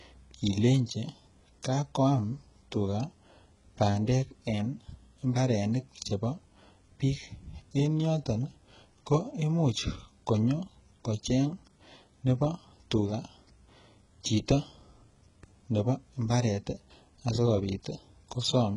ilenji kakoam tukaa bandek en mbarenik chebo bik en yoton ko Imuch konyo kocheng nebo tukaa chito nebo mbaret asikobit kosom